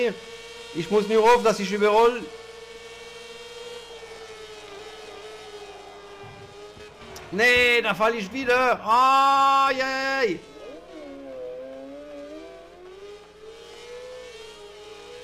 Ich muss nur hoffen, dass ich überhole. Nee, da falle ich wieder. Oh, ah, yay.